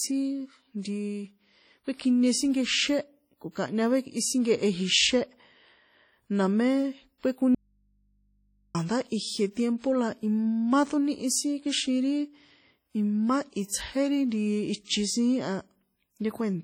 sin, ntiii, kuékjinie sin xé o̱ kanhña vekꞌi sin nkehe ixé, namé, kuékoniéhña a̱ndá ijie tiempo la imá ṭóníhi sin kixin ri imá itsjé ri ntiiii ichin siín a, nkekuènṭé